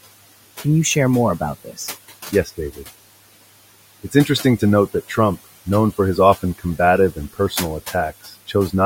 Can you share more about this? Yes, David. It's interesting to note that Trump, known for his often combative and personal attacks, chose not